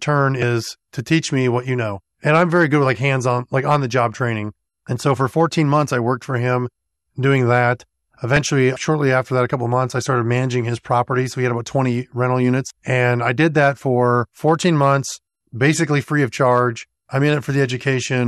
return is to teach me what you know. And I'm very good with like hands on, like on the job training. And so for 14 months, I worked for him doing that. Eventually, shortly after that, a couple months, I started managing his property. So he had about 20 rental units. And I did that for 14 months, basically free of charge. I'm in it for the education,